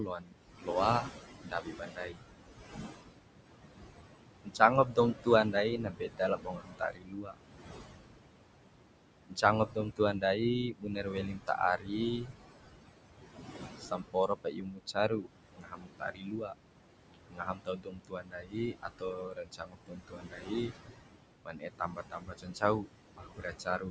loan loa ndawi ba ndai ncangop doum tua ndai na beda labo ngaham ta ari lua ncangob doum tua ndai buner welim ta ari samporop iu mu caru ngahamu ta ari lua ngaham ntau doum tua ndai atau ra ncangop doum tua ndai ma ne'e tamba tamba cancau pahup ra carun